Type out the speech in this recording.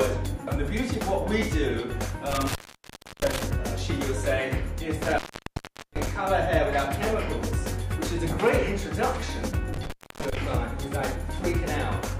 And the beauty of what we do uh, She USA is colour hair without chemicals.